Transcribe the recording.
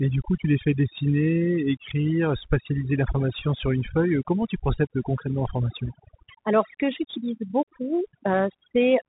Et du coup, tu les fais dessiner, écrire, spatialiser l'information sur une feuille. Comment tu procèdes concrètement en formation alors, ce que j'utilise beaucoup, euh, c'est